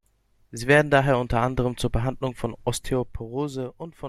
Sie werden daher unter anderem zur Behandlung der Osteoporose und von